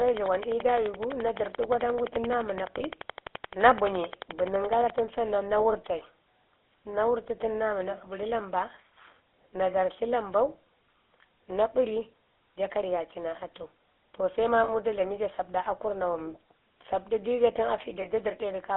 kare dlugwan iidawi gu, na dərrɗu gwadan gu tənu naa mi na pi na bənyi, bənin gara tənu se na wurrtai, na wurrti tənu na mi na ɓaɓəri lamba na darrtli lambau, na ɓari, ja karyaci naa atu. To se maamau da dlami sabɗa akurrna wami sabɗi di ja tən akshi dayi da dərrde du,